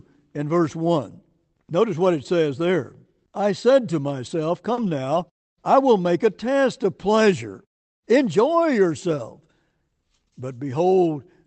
and verse 1. Notice what it says there. I said to myself, Come now, I will make a test of pleasure. Enjoy yourself. But behold,